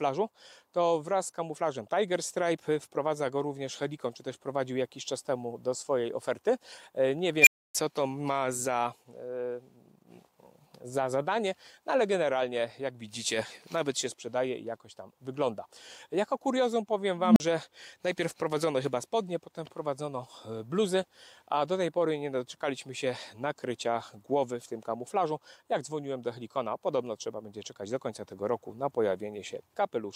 to wraz z kamuflażem Tiger Stripe wprowadza go również Helikon, czy też prowadził jakiś czas temu do swojej oferty. Nie co to ma za Y, za zadanie, no ale generalnie jak widzicie nawet się sprzedaje i jakoś tam wygląda. Jako kuriozum powiem że najpierw wprowadzono chyba spodnie, potem wprowadzono y, bluzy, a do tej pory nie doczekaliśmy się nakrycia głowy w tym kamuflażu. Jak dzwoniłem do Helikona, podobno trzeba będzie czekać do końca tego roku na pojawienie się kapeluszy